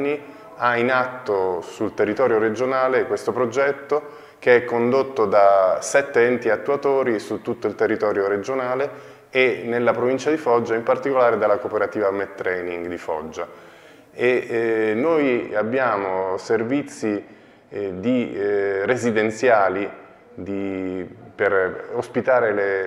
ha in atto sul territorio regionale questo progetto che è condotto da sette enti attuatori su tutto il territorio regionale e nella provincia di Foggia, in particolare dalla cooperativa Met Training di Foggia. E, eh, noi abbiamo servizi eh, di, eh, residenziali di per ospitare le,